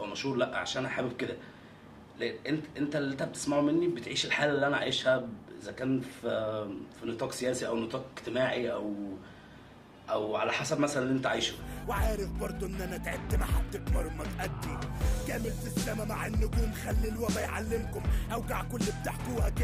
او مشهور لا عشان انا حابب كده انت انت اللي انت بتسمعه مني بتعيش الحاله اللي انا عايشها اذا كان في في نطاق سياسي او نطاق اجتماعي او او على حسب مثلا اللي انت عايشه وعارف برضه ان انا تعبت ما حد ما تأدي جامد في السما مع النجوم خلي الوبا يعلمكم اوجع كل اللي بتحكوها